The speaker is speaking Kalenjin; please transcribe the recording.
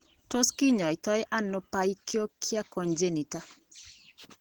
Tos kinaita ano Pachyonychia congenita?